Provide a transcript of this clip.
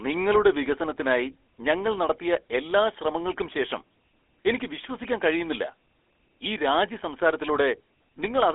നിങ്ങളുടെ വികസനത്തിനായി ഞങ്ങൾ നടത്തിയ എല്ലാ ശ്രമങ്ങൾക്കും ശേഷം, എനിക്ക് വിശ്വസിക്കാൻ കഴിയുന്നില്ല, ഈ രാജി സംസാരത്തിലൂടെ നിങ്ങൾ